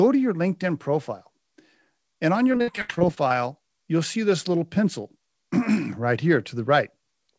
go to your LinkedIn profile. And on your LinkedIn profile, you'll see this little pencil right here to the right.